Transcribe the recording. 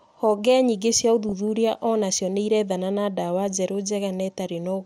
Honge nyingĩ cia ũthuthuria o nacio nĩ irethana na ndawa njerũ njega na itarĩ na